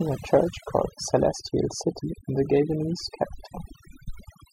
a church called Celestial City in the Gabonese capital.